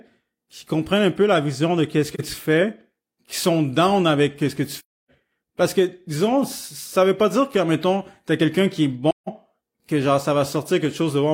qui comprennent un peu la vision de qu'est-ce que tu fais, qui sont down avec qu'est-ce que tu Parce que, disons, ça veut pas dire que, mettons, t'as quelqu'un qui est bon que genre ça va sortir quelque chose de bon.